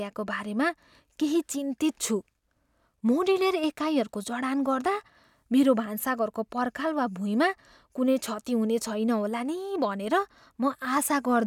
बारेमा केही चिन्तित छु। मोड्युलर एकाइहरूको जडान गर्दा मेरो भान्साघरको पर्खाल वा भुइँमा कुनै क्षति हुने छैन होला नि भनेर म आशा